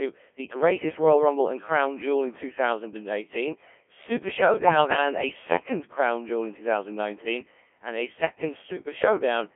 to the greatest Royal Rumble and Crown Jewel in 2018, Super Showdown and a second Crown Jewel in 2019, and a second Super Showdown